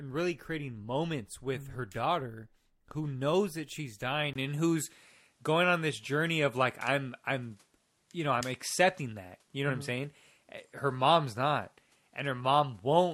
and really creating moments with mm-hmm. her daughter, who knows that she's dying and who's going on this journey of like I'm I'm, you know I'm accepting that. You know mm-hmm. what I'm mm-hmm. saying? Eh, her mom's not, and her mom won't